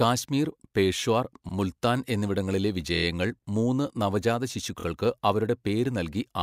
കാശ്മീർ, പേഷ്വാർ, മുൽത്താൻ എന്നിവിടങ്ങളിലെ വിജയങ്ങൾ മൂന്ന് നവജാതശിശുക്കൾക്ക് അവരുടെ പേര് നൽകി